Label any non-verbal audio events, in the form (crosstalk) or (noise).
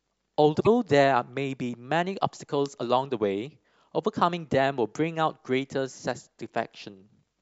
although there are may be many obstacles along the way overcoming them will bring out greater (unintelligible)